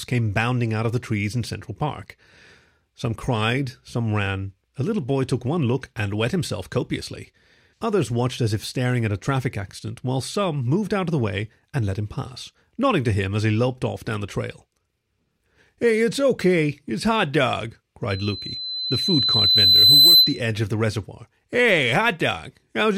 came bounding out of the trees in Central Park. Some cried, some ran. A little boy took one look and wet himself copiously. Others watched as if staring at a traffic accident, while some moved out of the way and let him pass, nodding to him as he loped off down the trail. Hey, it's okay. It's hot dog, cried Lukey, the food cart vendor who worked the edge of the reservoir. Hey, hot dog. How's